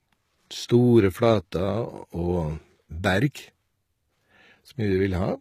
Store flater og berg så mye du vil ha.